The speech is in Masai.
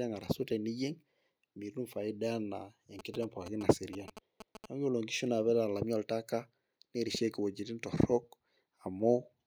arashu teniyieng' mitum faida anaa enkiteng' pookin naserian. kake iyiolo nkishu anaa pee italami oltaka .ninosieki iweujitin torok, amu